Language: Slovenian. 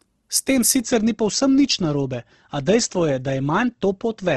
S tem sicer ni povsem nič narobe, a dejstvo je, da je manj to pot